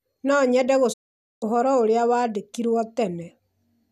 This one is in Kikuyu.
No nyende ũhoro ũrĩa wandĩkĩirũo tene.